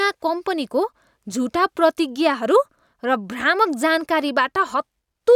कम्पनीको झुटा प्रतिज्ञाहरू र भ्रामक जानकारीबाट हत्तु